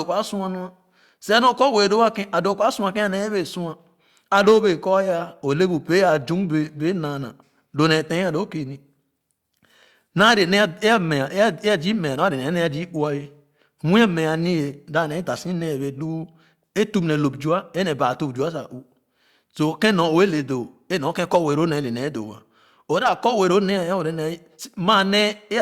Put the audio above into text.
kɔ a sua nua siga nee okɔ ue loo aya a doo kɔ mɛ a sua ken a naa bee sua o le bu oee a zunbee bee naana lo nee ten a loo kiini naa le nee a mesh e aa zii meah naa le nee ne a zii uu ah nwii a meah ani-ee da nee da si nee a wɛa ku a tupne top zua ne baatup zua si uuh so ken nyorwe le doo é nor ken kɔ ue loo nee ne doo a da kɔ ue loo nee anwa wo maa nee